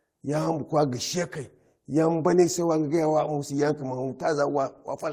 yanibukwa ghishiyakai yan mbani sai wa ngingiya wa ummusi yan khimshyun ta za waw a fala